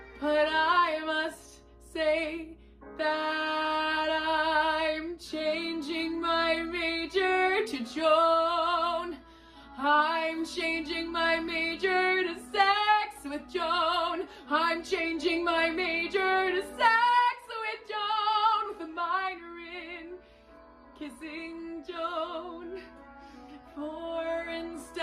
but I must say that I'm changing my major to Joan. I'm changing my major to sex with Joan. I'm changing my major to sex with Joan with a minor in kissing Joan. Foreign